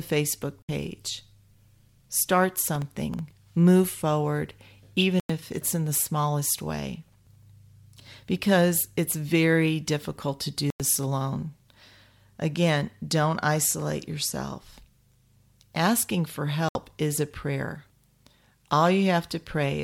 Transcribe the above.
Facebook page Start something, move forward, even if it's in the smallest way. Because it's very difficult to do this alone. Again, don't isolate yourself. Asking for help is a prayer. All you have to pray